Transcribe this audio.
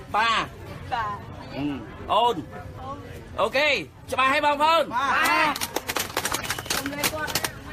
អូខេច្បាស់ហើយបងប្អូនបាទ